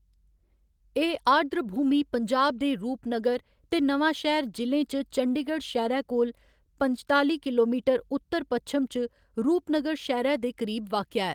एह्‌‌ आर्द्रभूमि पंजाब दे रूपनगर ते नवांशहर जि'लें च चंडीगढ़ शैह्‌रै कोला पंजताली किलोमीटर उत्तर पच्छम च रूपनगर शैह्‌रै दे करीब वाक्या